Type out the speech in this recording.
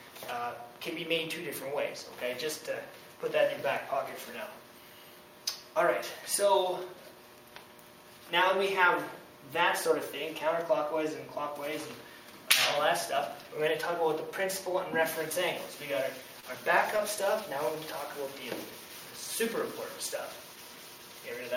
uh, can be made two different ways, okay? Just put that in your back pocket for now. All right, so now that we have that sort of thing, counterclockwise and clockwise and uh, all that stuff, we're going to talk about the principal and reference angles. We got our, our backup stuff, now we're going to talk about the super important stuff. Get rid of